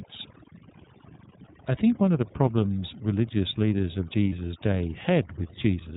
I think one of the problems religious leaders of Jesus' day had with Jesus